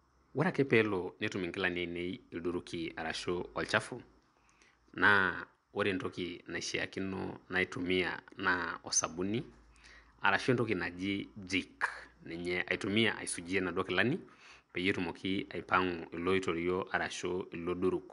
ore ake pee elo netum inkilani ainei ilduruki aashu, olchafu naa ore entoki naishaakino naitumia naa osabuni, arashu entoki naji j jik ninye aitumia aisujie inaduo kilani, peyie etumoki aipang'u ilooiterieo arashu ilo duruk.